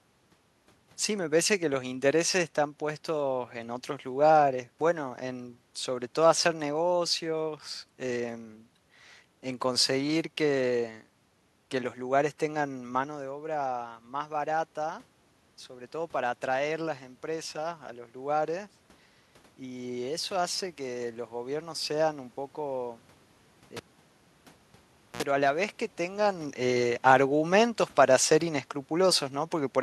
Sí, me parece que los intereses están puestos en otros lugares. Bueno, en sobre todo hacer negocios, em, en conseguir que, que los lugares tengan mano de obra más barata, sobre todo para atraer las empresas a los lugares Y eso hace que los gobiernos sean un poco eh, pero a la vez que tengan eh, argumentos para ser inescrupulosos, ¿no? Porque, por